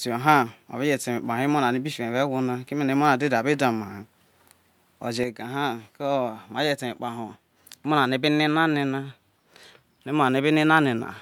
esejo ha mave je ta kpahe emo na no ibi fi emo hoto evao egwo no keme na emo na dede a be dhoma ha, oje ga ha ma je ta eme kpahe emo na no ebe no enane na emona no ebe ne enane na,